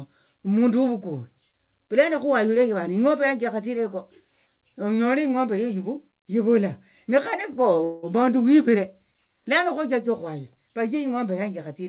mundu huvukule vulano khuwayulenje vane ing'ombe yanye yakhatsire heko onyole ing'ombe yiyo ivula nekhane koo vandu vivire lano khochache okhwayula vaye ing'ombe yanje ikhatsire